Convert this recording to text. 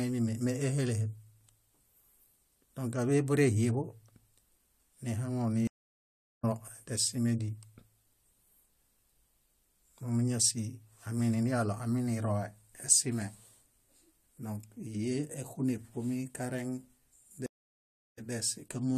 mími me éhelehel. Dõk áḃe bureb híeḃo nihaŋunisuẽlo desime díi. Mómuñasi aminiiniġaɭoaniroe, esimee, híee éxuneṗumi kareŋ de- de- si- kámuna